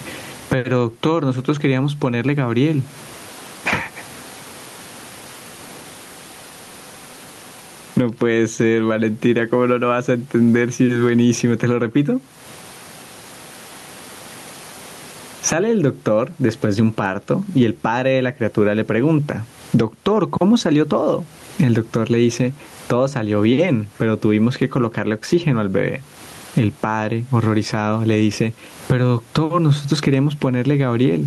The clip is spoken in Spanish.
Pero doctor, nosotros queríamos ponerle Gabriel. No puede ser, Valentina, ¿cómo no lo vas a entender si es buenísimo? ¿Te lo repito? Sale el doctor después de un parto y el padre de la criatura le pregunta, Doctor, ¿cómo salió todo? El doctor le dice, Todo salió bien, pero tuvimos que colocarle oxígeno al bebé. El padre, horrorizado, le dice, Pero doctor, nosotros queríamos ponerle Gabriel.